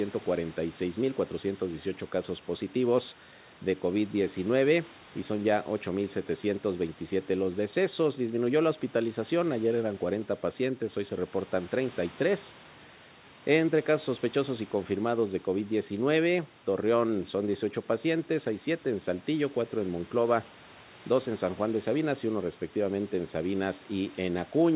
146.418 casos positivos de COVID-19 y son ya 8.727 los decesos. Disminuyó la hospitalización, ayer eran 40 pacientes, hoy se reportan 33 entre casos sospechosos y confirmados de COVID-19, Torreón son 18 pacientes, hay 7 en Saltillo, 4 en Monclova, 2 en San Juan de Sabinas y uno respectivamente en Sabinas y en Acuña.